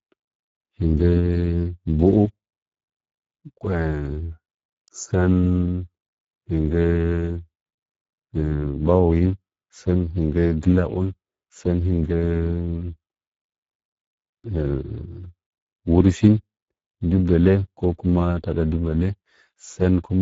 hɨngɚ mbo’o sɚn hingɚ bahu’n sɚn hingɚ nggɨ la on sɚn hɨngɚ wurfin nggi mbelɚ ko kuma taɗa nggɨ mbelɚ san kuma